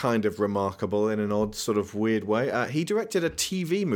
kind of remarkable in an odd sort of weird way. Uh, he directed a TV movie